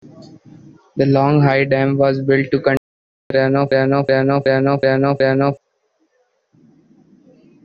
The long, high dam was built to control runoff